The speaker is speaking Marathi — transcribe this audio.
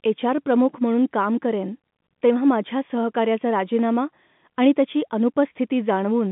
एच.आर. प्रमुख म्हणून काम करेन तेव्हा माझ्या सहकाऱ्याचा राजीनामा आणि त्याची अनुपस्थिती जाणवून